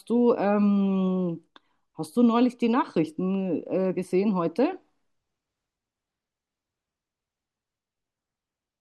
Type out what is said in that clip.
du, ähm, hast du neulich die Nachrichten äh, gesehen heute?